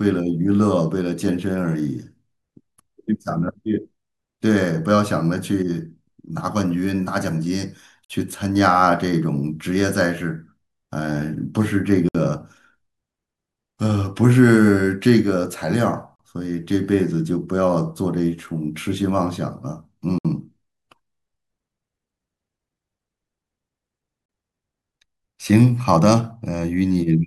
为了娱乐，为了健身而已，就想着去，对，不要想着去拿冠军、拿奖金，去参加这种职业赛事，呃，不是这个，呃，不是这个材料儿所以这辈子就不要做这种痴心妄想了。嗯，行，好的，呃，与你聊